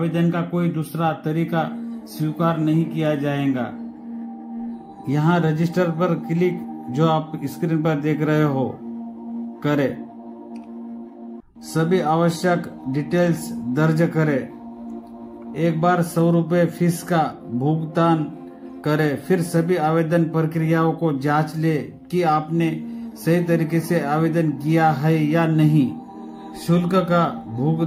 आवेदन का कोई दूसरा तरीका स्वीकार नहीं किया जाएगा यहाँ रजिस्टर पर क्लिक जो आप स्क्रीन पर देख रहे हो करें सभी आवश्यक डिटेल्स दर्ज करें एक बार सौ रुपये फीस का भुगतान करें फिर सभी आवेदन प्रक्रियाओं को जांच लें कि आपने सही तरीके से आवेदन किया है या नहीं शुल्क का